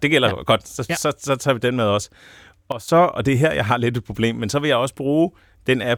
Det gælder ja. godt. Så, ja. så, så, så tager vi den med også. Og så, og det er her, jeg har lidt et problem, men så vil jeg også bruge den app,